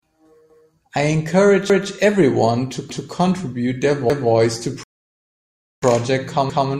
I encourage everyone to contribute their voice to Project Common